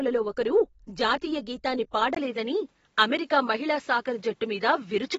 ఒకరు, జాతీయ గీతాన్ని పాడలేదని, అమెరికా మహిళా సాకర్ జట్టు మీద